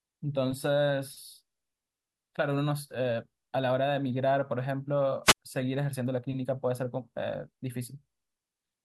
entonces, claro, uno nos, eh, a la hora de emigrar, por ejemplo, seguir ejerciendo la clínica puede ser com- eh, difícil.